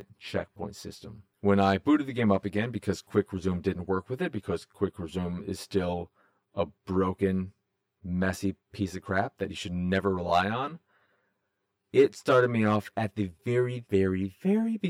checkpoint system. When I booted the game up again because Quick Resume didn't work with it, because Quick Resume is still a broken, messy piece of crap that you should never rely on, it started me off at the very, very, very